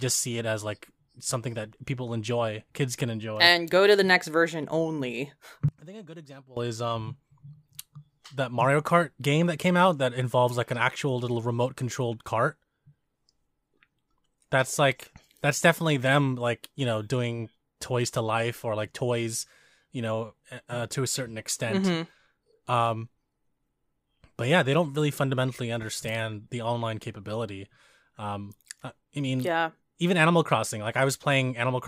just see it as like something that people enjoy, kids can enjoy, and go to the next version only. I think a good example is um that Mario Kart game that came out that involves like an actual little remote controlled cart. That's like that's definitely them like you know doing toys to life or like toys you know, uh, to a certain extent. Mm-hmm. Um, but yeah, they don't really fundamentally understand the online capability. Um, uh, I mean, yeah. even Animal Crossing. Like I was playing Animal